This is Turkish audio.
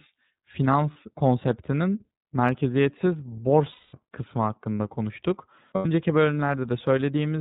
finans konseptinin merkeziyetsiz borsa kısmı hakkında konuştuk. Önceki bölümlerde de söylediğimiz